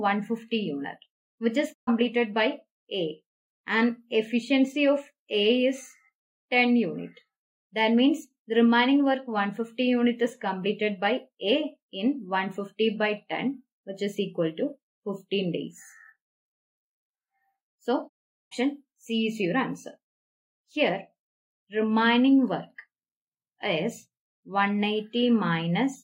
150 unit which is completed by a and efficiency of A is 10 unit. That means the remaining work 150 unit is completed by A in 150 by 10 which is equal to 15 days. So option C is your answer. Here remaining work is 180 minus